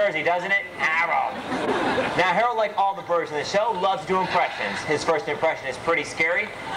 Jersey, doesn't it? Harold. Now, Harold, like all the birds in the show, loves to do impressions. His first impression is pretty scary.